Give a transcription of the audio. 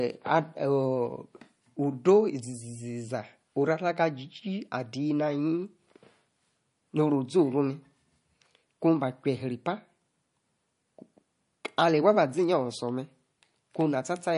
udor, eze-zi za, oro, ala-ga ajiji adi nayi, no-oru, ozo-oru mer, ku ba che, ripa, alie, mbua, ba, azi eyie osor-sor mer, ku, na-sta-sta,